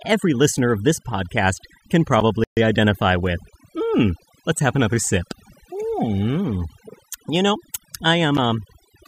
every listener of this podcast can probably identify with. Mm, let's have another sip. Mm. You know, I am. Um,